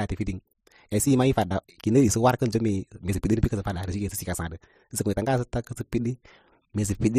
ate fin, saye ma fadala kiiyi nəd kənso yí war mee sə pidinsə fada da cike sə sika sǎǎddə, mee sə se kwêêta ngan kəsə pidá mee səpidin